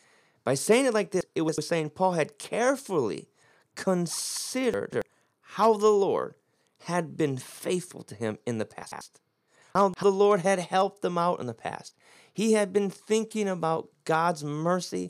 By saying it like this, it was saying Paul had carefully considered how the Lord had been faithful to him in the past, how the Lord had helped them out in the past. He had been thinking about God's mercy